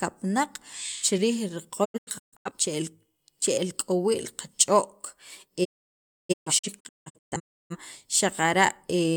kapanaq qol taq qaq'ab' che'el k'o wii' li qach'o'k ela' rajawxiik qaqeta'maj xaqara'